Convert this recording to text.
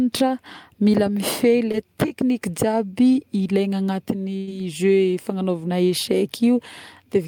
miagnatra, mila mifehy le technique jiaby ilaigny agnatin'ny jeu fagnanaovagna échèque io, de